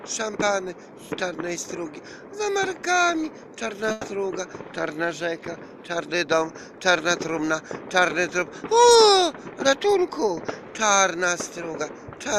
szampany z czarnej strugi. Za markami czarna struga, czarna rzeka, czarny dom, czarna trumna, czarny trup. O, ratunku, czarna struga